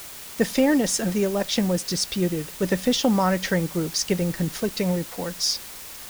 The fairness of the election was disputed, with official monitoring groups giving conflicting reports.